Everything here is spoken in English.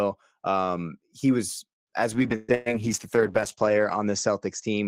Will um, he was as we've been saying, he's the third best player on the Celtics team,